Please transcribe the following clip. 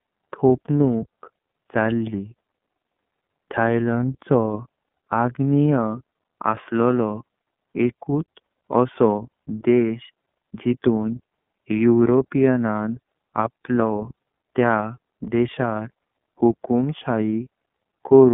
थापणूक जाली। थाईलँड हो आग्नेय आसलोलो एकूच आसा देश जितून यूरोपियनान आपलो त्या देसर हुकूमशाही